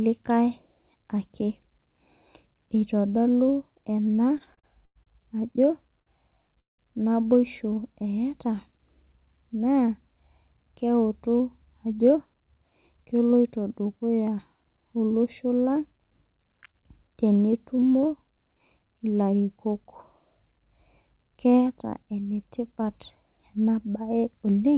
okulikae ake itodolu ena ajo naboisho eeta na keutu ajo keloito dukuya olosho lang temwtumo larikok keeta enabae tipat